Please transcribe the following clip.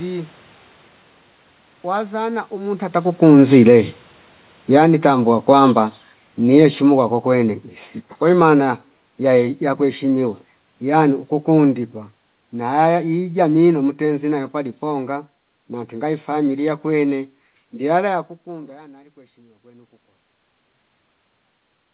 ngi wazana umunta taku unzile yani kwangwa kwamba ni heshimu kwako kwene insipo kwei maana ya yae ya kuheshimiwa yanu ukuku ndikwa naaya ijami numutenzina yapali ponga mantungai familia kwene ndiyala ya kuku ndaya nali kuheshimwa kwenu kukora